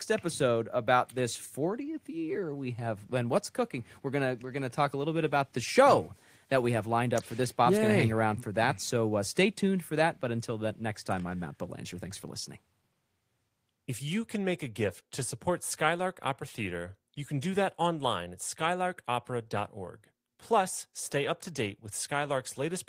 episode about this 40th year we have and what's cooking. We're gonna we're gonna talk a little bit about the show that we have lined up for this. Bob's going to hang around for that, so uh, stay tuned for that. But until that next time, I'm Matt Belanger. Thanks for listening. If you can make a gift to support Skylark Opera Theater you can do that online at skylarkopera.org. Plus, stay up to date with Skylark's latest